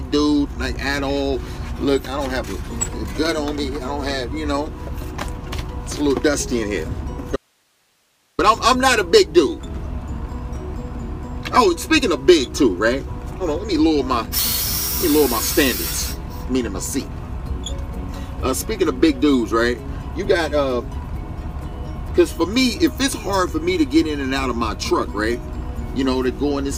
dude like at all. Look, I don't have a gut on me. I don't have, you know, it's a little dusty in here. But I'm, I'm not a big dude. Oh, speaking of big too, right? Hold on, let me lower my let me lower my standards, meaning my seat. Uh, speaking of big dudes, right? You got uh, because for me, if it's hard for me to get in and out of my truck, right? You know, to go in this